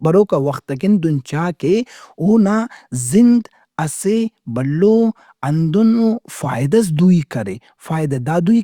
بروکا وخت ئکن دہن چا کہ اونا زند اسہ بھلو ہندنو فائدہس دوئی کرے۔ فائدہ دا دوئی